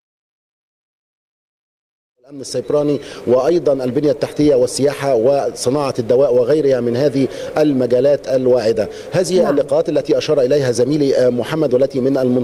الاتصالات والمعلومات الذكاء الاصطناعي والأمن السيبراني وأيضا البنية التحتية والسياحة وصناعة الدواء وغيرها من هذه المجالات الواعدة هذه نعم. اللقاءات التي أشار إليها زميلي محمد والتي من